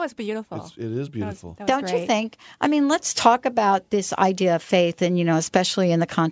was beautiful. It's, it is beautiful. That was, that was Don't great. you think? I mean, let's talk about this idea of faith, and you know, especially in the